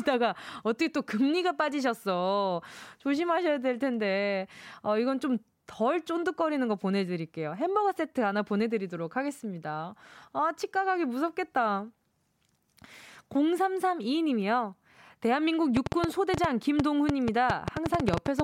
드시다가 어떻게 또 금리가 빠지셨어. 조심하셔야 될 텐데. 어, 이건 좀 덜 쫀득거리는 거 보내드릴게요. 햄버거 세트 하나 보내드리도록 하겠습니다. 아, 치과 가기 무섭겠다. 0332님이요. 대한민국 육군 소대장 김동훈입니다. 항상 옆에서